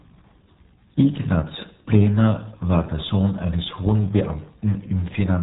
Ignaz Plener war der Sohn eines hohen Beamten im